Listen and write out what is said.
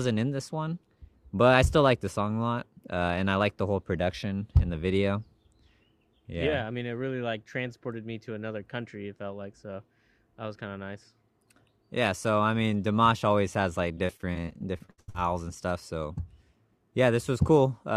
wasn't in this one, but I still like the song a lot, uh, and I like the whole production and the video. Yeah. yeah, I mean, it really like transported me to another country. It felt like so, that was kind of nice. Yeah, so I mean, Dimash always has like different different styles and stuff. So, yeah, this was cool.